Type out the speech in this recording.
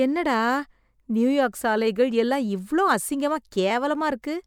என்னடா, நியூயார்க் சாலைகள் எல்லாம் இவ்ளோ அசிங்கமா கேவலமா இருக்கு...